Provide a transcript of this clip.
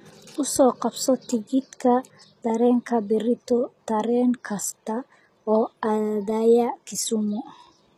u qabso tigidhka tareenka berrito tareen kasta oo aadaya kisumu